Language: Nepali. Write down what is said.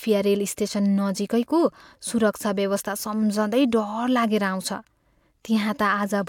रेल स्टेसन नजिकैको सुरक्षा व्यवस्था सम्झँदै डर लागेर आउँछ, त्यहाँ त आजभोलि